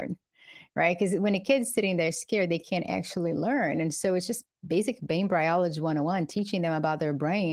Right. Because when a kid's sitting there scared, they can't actually learn. And so it's just basic brain biology 101, teaching them about their brain